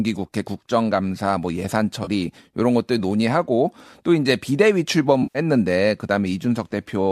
정기국회, 국정감사, 뭐 예산 처리 이런 것들 논의하고 또 이제 비대위 출범을 했는데 그다음에 이준석 대표의